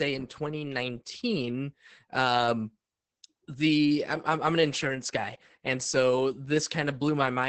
in 2019 um the I'm, I'm an insurance guy and so this kind of blew my mind